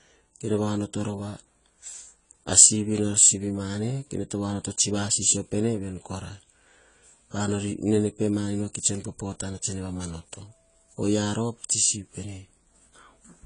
mane, kene to vaonoto tsi vasisio ven kora. Panene pemanin vakits ena po bon vamanoto oyia rova pa tsi sivi pewe.